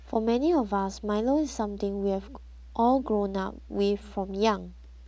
for many of us Milo is something we have all grown up with from young